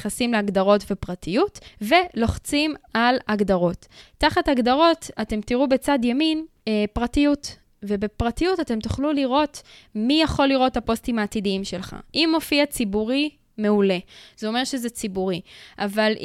ונכנסים להגדרות ופרטיות, ולוחצים על הגדרות. תחת הגדרות, אתם תראו בצד ימין אה, פרטיות. ובפרטיות אתם תוכלו לראות מי יכול לראות את הפוסטים העתידיים שלך. אם מופיע ציבורי, מעולה. זה אומר שזה ציבורי. אבל